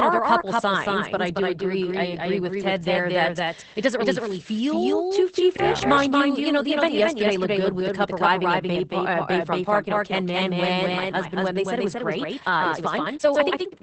know, there are a couple signs, but I do agree. I agree with Ted there that it doesn't really feel too feverish. Yeah. Mind you, you know, the event yesterday looked good with the cup arriving at Bay Par- uh, Bayfront Park. You know, Ken Mann went, my husband went. They said it was great, uh, it was fun. So I think